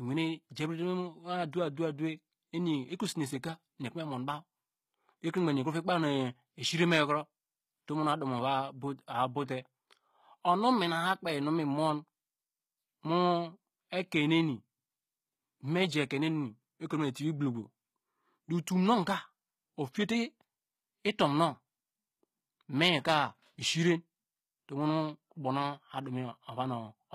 iwene javrite mu adowei adowei ikro seneseka ekre nu ogbanke eni ekroveke koba esre meyiokro utum okonu adumo ova bute unu mina ka kpei nu mi mon mu ekein nej me kotumo etibigbologbo do utum nu ka ofiyete itum nu meka misire utum ubownu adumoyor avanu